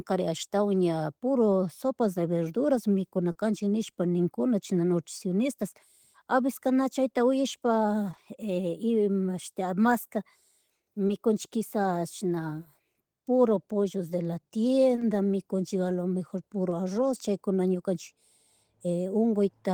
ashtawan ña puro sopas, verduras, mikuna kanchik nishpa ninkuna chashna nutricionistas a veces ka na chayta uyashpa mashti mikunchik kishas chishna puro pollos, de la tienda mikunchik, a lo mejor puro arroz chaykuna ñukanchik unkuyta